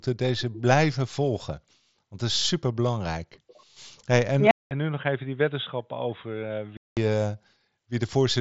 moeten deze blijven volgen, want het is super belangrijk. Hey, en, en nu nog even die weddenschappen over eh, wie, eh, wie de voorzitter